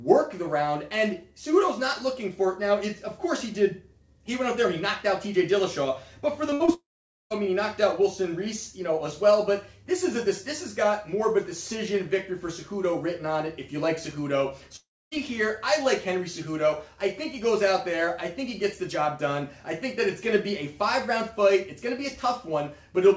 work the round, and Cejudo's not looking for it. Now, it's, of course he did, he went up there and he knocked out TJ Dillashaw, but for the most I mean, he knocked out Wilson Reis, you know, as well. But this is a this this has got more of a decision victory for Cejudo written on it. If you like Cejudo, so me here, I like Henry Cejudo. I think he goes out there. I think he gets the job done. I think that it's going to be a five round fight. It's going to be a tough one, but it'll